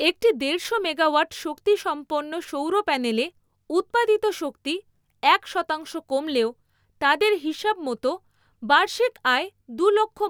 একটি দেড়শো মেগাওয়াট শক্তিসম্পন্ন সৌরপ্যানেলে উৎপাদিত শক্তি এক শতাংশ কমলেও তাঁদের হিসাব মতো বার্ষিক আয় দুলক্ষ